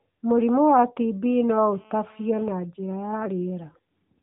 Mũrimũ wa TB no ũtambio na njĩra ya riera.